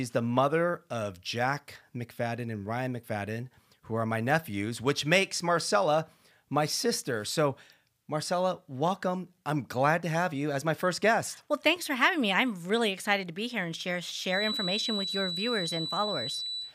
the mother of Jack McFadden and Ryan McFadden who are my nephews, which makes Marcella my sister. So, Marcella, welcome. I'm glad to have you as my first guest. Well, thanks for having me. I'm really excited to be here and share share information with your viewers and followers.